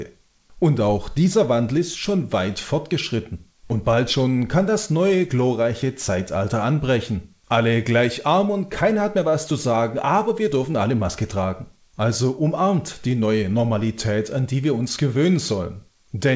Und auch dieser Wandel ist schon weit fortgeschritten. Und bald schon kann das neue glorreiche Zeitalter anbrechen. Alle gleich arm und keiner hat mehr was zu sagen, aber wir dürfen alle Maske tragen. Also umarmt die neue Normalität, an die wir uns gewöhnen sollen. Denn